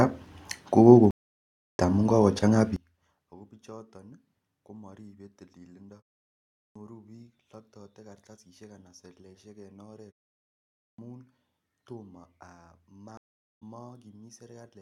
raa kokokomurit amun kokochangaa bik oo bichoton ii komoribe tililindo inyoru bik loktote kartasishek alan seleleisiek en oret amu tomo aa mokimit sirkali